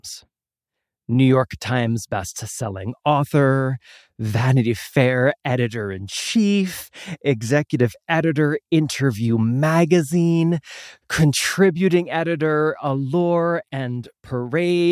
New York Times best-selling author, Vanity Fair editor in chief, executive editor, Interview Magazine, contributing editor, Allure and Parade,